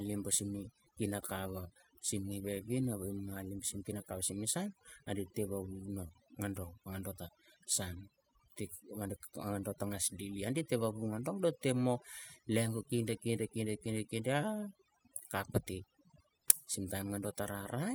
li, bah seh mi kia ah kapha, seh mi vehvin eh wohoi muh hali seh kineh kaph ah sha missah ah giteh meh vah wah noh gan doh, gau doh tah sahn, ah doh tah gash deh lih giteh werr whee doh teh moh lengah kindeh. kineh. kindeh rai kapha yeh. sim timi doh cah rah rai